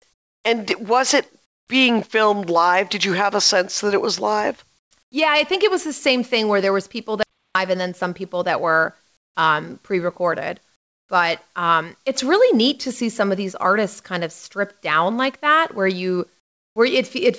and was it being filmed live? Did you have a sense that it was live? Yeah, I think it was the same thing where there was people that live and then some people that were um, pre-recorded. But um, it's really neat to see some of these artists kind of stripped down like that, where you where it it